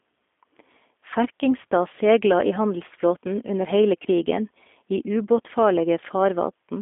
Ferkingstad segla i handelsflåten under heile krigen, i ubåtfarlege farvatn,